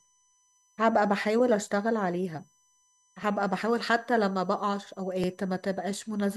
هبقى بحاول أشتغل عليها هبقى بحاول حتى لما بقع في أوقات ما تبقاش مناسبة